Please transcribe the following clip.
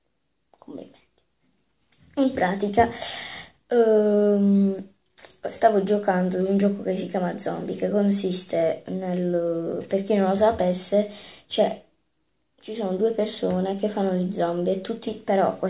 In pratica um, stavo giocando ad un gioco che si chiama Zombie, che consiste nel... per chi non lo sapesse, cioè ci sono due persone che fanno gli zombie e tutti, però